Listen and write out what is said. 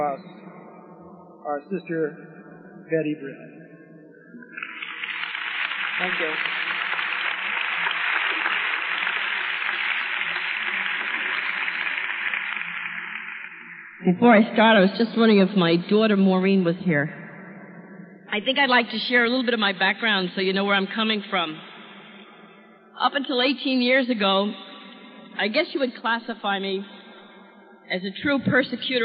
us our sister Betty Brennan. Thank you. Before I start, I was just wondering if my daughter Maureen was here. I think I'd like to share a little bit of my background so you know where I'm coming from. Up until 18 years ago, I guess you would classify me as a true persecutor